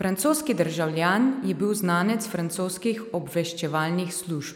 Francoski državljan je bil znanec francoskih obveščevalnih služb.